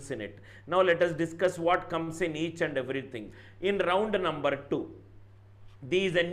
in it. Now let us discuss what comes in each and everything. In round number 2, these a